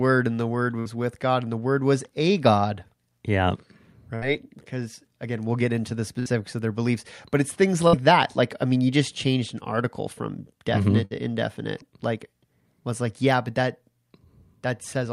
Word, and the Word was with God, and the Word was a God. Yeah. Right. Because again, we'll get into the specifics of their beliefs, but it's things like that. Like, I mean, you just changed an article from mm-hmm. definite mm-hmm. to indefinite. Like, was like, yeah, but that that says a